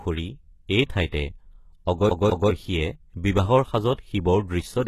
অনুসৰি, এই ঠাইতে আগস্ত্য ঋষিয়ে বিবাহৰ সাজত শিৱৰ দৃশ্য